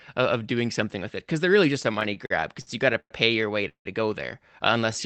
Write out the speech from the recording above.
of, of doing something with it because they're really just a money grab because you got to pay your way to go there uh, unless